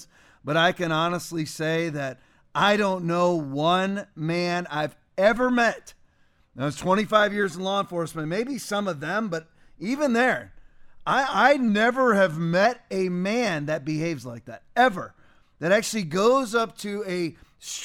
but I can honestly say that I don't know one man I've ever met. Now, it's 25 years in law enforcement, maybe some of them, but even there, I, I never have met a man that behaves like that, ever, that actually goes up to a